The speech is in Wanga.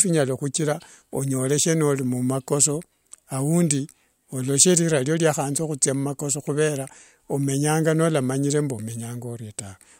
phinanya huchira onyoleshe noliumakoso aundi oloshe lira lio liahanza huthia umakoso huvera mbwo omenyanga nolamanyire omenyanga orio tawe.